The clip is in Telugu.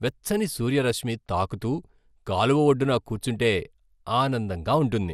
వెచ్చని సూర్యరశ్మి తాకుతూ, కాలువ ఒడ్డున కూర్చుంటే ఆనందంగా ఉంటుంది.